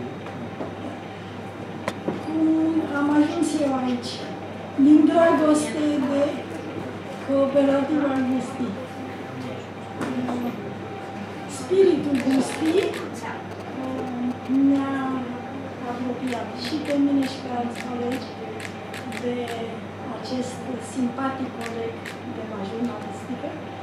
Mm, am ajuns eu aici. Din dragoste de cooperativa Augustin. iar și pe mine și pe alți colegi de acest simpatic coleg de la jurnalistică,